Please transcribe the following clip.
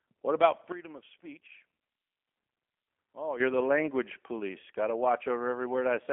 What about freedom of speech? Oh, you're the language police. Got to watch over every word I